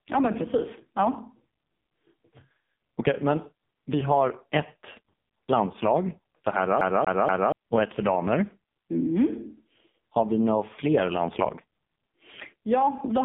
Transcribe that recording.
Ja men precis. Ja. Okej, okay, men vi har ett landslag för herrar och ett för damer. Mm. Har vi några fler landslag? Ja, det